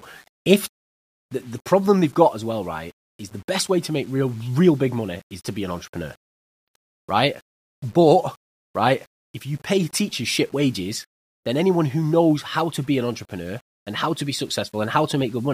if the, the problem they've got as well, right, is the best way to make real, real big money is to be an entrepreneur, right? But right, if you pay teachers shit wages, then anyone who knows how to be an entrepreneur and how to be successful and how to make good